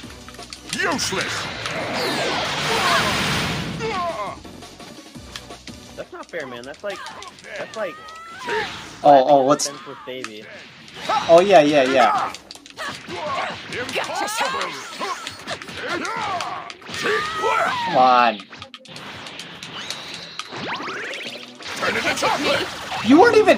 Useless! That's not fair, man. That's like... That's like... Oh, oh, what's... Baby. Oh, yeah, yeah, yeah. Come on. Turn into chocolate! You weren't even...